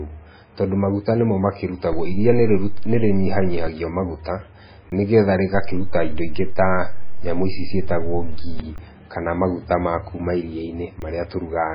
tondũ maguta nĩmo marutagwo, iriia nĩrĩnyihanyihagio maguta nĩgetha rĩgakĩruta indo ingĩ ta ici ciĩtagwo gee kana maguta makuma iriia-inĩ marĩa tũrugaga